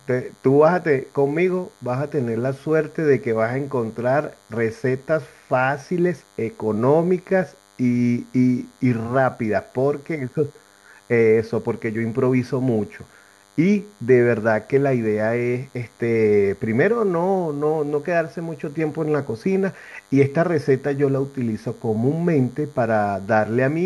te- tú vas a te- conmigo vas a tener la suerte de que vas a encontrar recetas fáciles, económicas y, y- y rápidas, porque eso, eso, porque yo improviso mucho. Y de verdad que la idea es, este, primero, no, no, no quedarse mucho tiempo en la cocina. Y esta receta yo la utilizo comúnmente para darle a mi